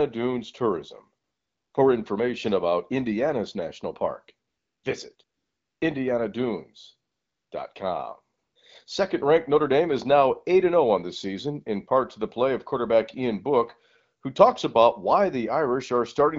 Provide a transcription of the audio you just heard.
Dunes Tourism. For information about Indiana's National Park, visit indianadunes.com. Second ranked Notre Dame is now 8 0 on the season, in part to the play of quarterback Ian Book, who talks about why the Irish are starting